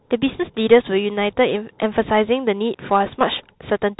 the business leaders were united in emphasising the need for as much certainty